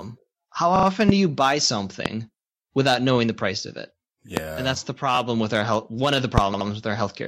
How often do you buy something without knowing the price of it? Yeah. And that's the problem with our health, one of the problems with our healthcare